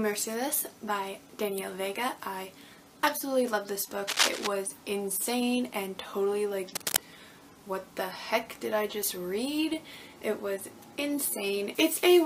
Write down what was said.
Merciless by Danielle Vega. I absolutely love this book. It was insane and totally like, what the heck did I just read? It was insane. It's a